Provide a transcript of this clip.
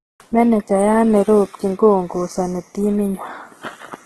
Manejaiyaat ne rubchin koongozani timit nywaa